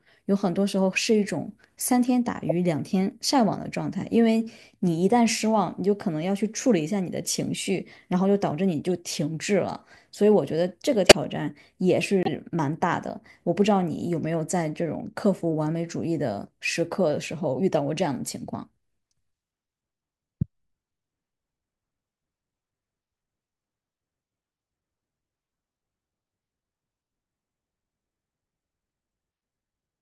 有很多时候是一种三天打鱼两天晒网的状态，因为你一旦失望，你就可能要去处理一下你的情绪，然后就导致你就停滞了。所以我觉得这个挑战也是蛮大的。我不知道你有没有在这种克服完美主义的时刻的时候遇到过这样的情况。